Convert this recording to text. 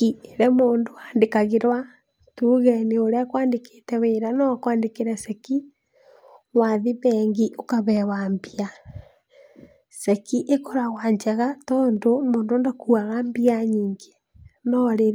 ĩrĩa mũndũ andĩkagĩrwa tuge ũrĩa nĩ ũrĩa akwandĩkĩte wĩra no akwandĩkĩre ceki, wathi bengi ũkahewa mbia, ceki ĩkoragwa njega tondũ mũndũ ndakuaga mbia nyingĩ no